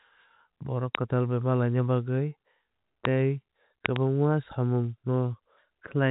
borok kwtal bai malaina bagwi tei kwbangma samung no khwlaina